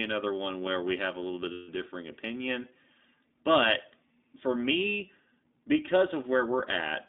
another one where we have a little bit differing opinion. But for me, because of where we're at